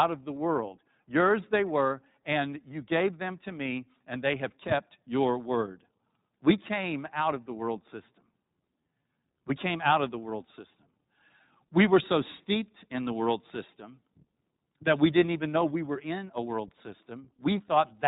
out of the world. Yours they were, and you gave them to me, and they have kept your word. We came out of the world system. We came out of the world system. We were so steeped in the world system that we didn't even know we were in a world system. We thought